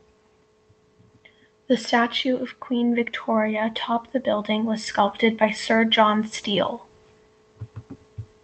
The statue of Queen Victoria top the building was sculpted by Sir John Steell.